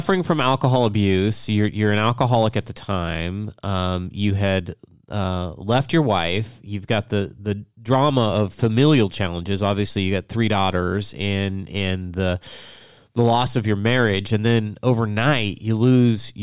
suffering from alcohol abuse. You're you're an alcoholic at the time. Um, you had uh, left your wife. You've got the the drama of familial challenges. Obviously, you got three daughters, and and the the loss of your marriage and then overnight you lose